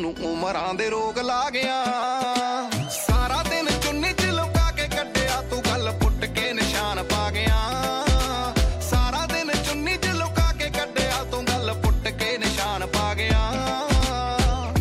ਉਹਨੂੰ ਉਮਰਾਂ ਦੇ ਰੋਗ ਲਾ ਗਿਆ